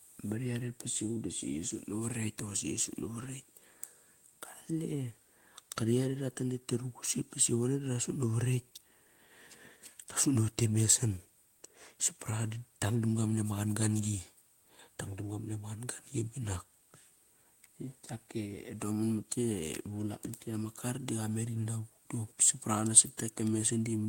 Mari yaret ba sivuk dosi qi sut navar ekt dosi risut navar ekt. Kale Kari yare ratan nete ruqusit ba sivon da ra sut navar ekt. Tasut navat e mesan sap par aqa da dang damga mani ama qanqan-gi. Dangdamga mani ama qanqan gi banak. Yak e Doman mat kiak e vulak mat e ama kar da qameri navuk da sap paraqa nasat kiak e mesan di